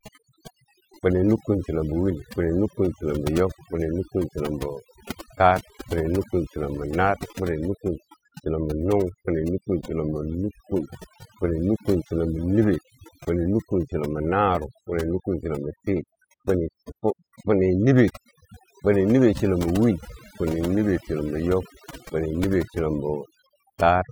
kwini nukkun chilombo win, kwini nukkun chilombo yob, kwini nukkun chilombo taar, kwini nukkun chilombo naar, kwini nukkun chilombo nuung, kwini nukkun chilombo nukkun, kwini nukkun chilombo niber, kwini nukkun chilombo narob, kwini nukkun chilombo teer, kwini niber, kwini niber chilombo win, kwini niber chilombo yob, kwini niber chilombo taar,